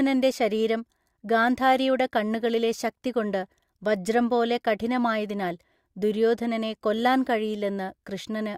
ശരീരം ഗാംധാരിയുടെ കണ്ണുകളിലെ ശക്തികൊണ്ട് വജ്രം പോലെ കഠിനമായതിനാൽ ദുര്യോധനനെ കൊല്ലാൻ കഴിയില്ലെന്ന് കൃഷ്ണന്